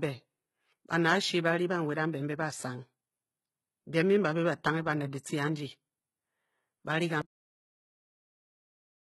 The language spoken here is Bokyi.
ambe, bane ashu ban banwed ambe mbe ba a sang. Biem, mbyi mbe ba tanghe baned ditie andi, bari gambi